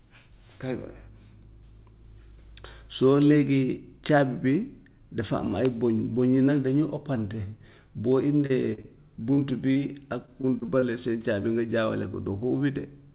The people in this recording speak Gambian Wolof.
kay waay. Soo look(ee) caabi bi dafa am ay bëñ, bëñ yi nag dañu ëppante, boo indee bunt bii ak bunt bële seen caabi nga jaawale ko doo ko ubbi de,